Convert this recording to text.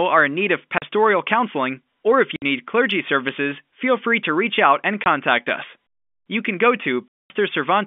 are in need of pastoral counseling, or if you need clergy services, feel free to reach out and contact us. You can go to